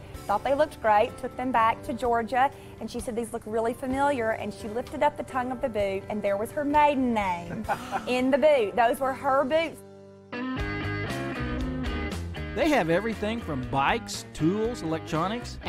thought they looked great, took them back to Georgia, and she said these look really familiar. And she lifted up the tongue of the boot, and there was her maiden name in the boot. Those were her boots. They have everything from bikes, tools, electronics.